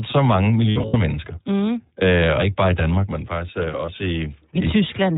så mange millioner mennesker. Mm. Øh, og ikke bare i Danmark, men faktisk øh, også i, I, i Tyskland.